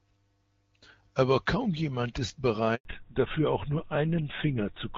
Aber kaum jemand ist bereit, dafür auch nur einen Finger zu